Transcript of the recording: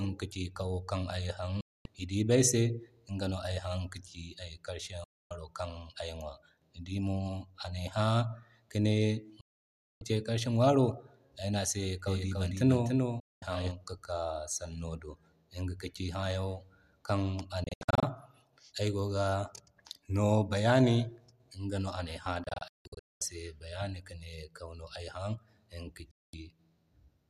iŋga ka ci kawo kan ay haan i diibi ay se iŋga no ay haan iga ka ci ay karshe ŋwaro kan ai ŋwa. Ni dii mo anay ha kine ci ay karshe ŋwaro ay ne a se kawi diibante no haan kika sanno do. Iŋga ka ci haa yano kan anay haa ai gogi noo bayani, iga no anay ha da ay gogi te ase bayani kine kawi no ai haan, iŋga ka